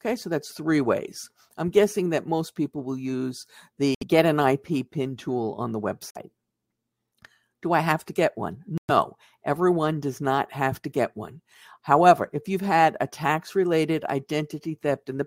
Okay, so that's three ways. I'm guessing that most people will use the Get an IP PIN tool on the website. Do I have to get one? No, everyone does not have to get one. However, if you've had a tax related identity theft in the